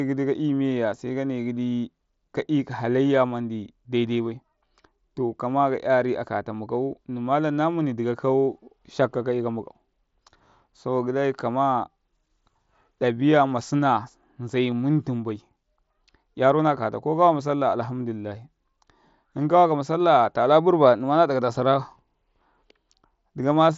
dikau kai meyya ka 'yafike sekanai dikau kai meyya ka 'yika halaiya mandi turbai to kama kayari akat mukau ndni ma ma malam namuni dika yari akat mukau ndni ma malam namuni dika kau kashakkau ka ekau mukau Saboka gidai kama dabai mashinan zai mun tumbai 'yarona katau ko kawa masaitta alhamdu lillah inka wakama sallaya tala brbannima nala sakata burba dukama